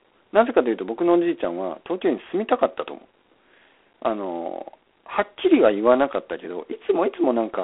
なぜかというと僕のおじいちゃんは東京に住みたかったと思う。あのはっきりは言わなかったけどいつもいつもなんか